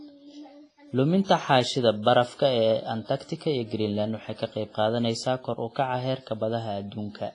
Luminta xaashida barafka ee Antarctica iyo Greenland waxay ka qayb qaadanaysaa kor u kaca heerka badaha adduunka.